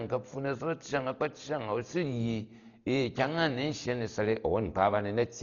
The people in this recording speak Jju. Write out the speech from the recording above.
kapfon, a kpo cyang a si ryi ee, kyang a ni n shya ni sa̱rei wwon nkpa ba ni na tyyei